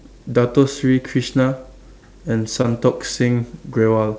Dato Sri Krishna and Santokh Singh Grewal